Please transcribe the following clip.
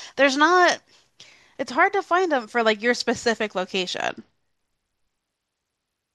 there's not, it's hard to find them for like your specific location.